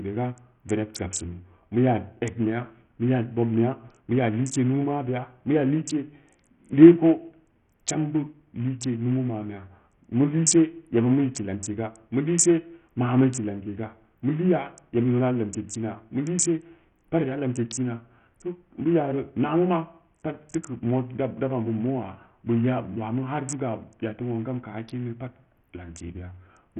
be ga veneb gab sunu mu ya egnmeya muya bobmbeya mu ya like numu mabeya muya like leko cham beu like numu manbeya mu lise yebudmu ikii lamkega mu lise ma mu kii lamkega mu liya yebudmu da lamke kiina mu lise pari da lamke kina keg mu yareu naa mu ma pat teu keu mo dab-daban beun moya beun ya wa meu ma har vuga ya teu wong gam keu akundeu pat lamkebeya mu